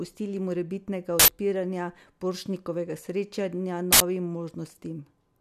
dopustili morebitnega odpiranja Borštnikovega srečanja novim možnostim?